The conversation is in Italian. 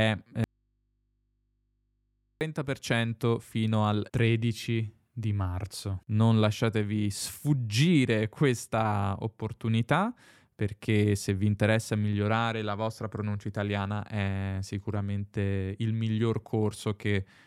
30% fino al 13 di marzo. Non lasciatevi sfuggire questa opportunità perché se vi interessa migliorare la vostra pronuncia italiana è sicuramente il miglior corso che